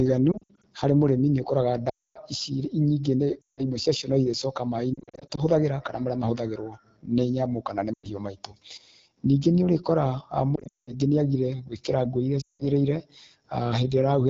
mũiganu kũrĩ mũrĩmi nĩũkoraga ndawa ici nyingĩ imwe cia cio nĩirĩcoka maaĩinĩ marĩa tũhũthagĩra kana marĩa mahũthagĩrwo nĩ nyamũ kana nĩ maitu. Ningĩ nĩũrĩkora mũrĩmi nĩagire gwĩkĩra nguo iria ciagĩrĩire hindĩ ĩrĩa arahuhĩra